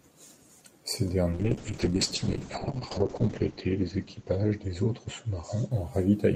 Ces derniers étaient destinés à recompléter les équipages des autres sous-marins en ravitaillement.